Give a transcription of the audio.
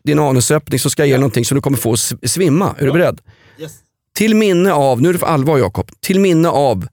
din anusöppning så ska jag ge dig någonting så du kommer få svimma. Är ja. du beredd? Yes. Till minne av, nu är det för allvar Jakob, till minne av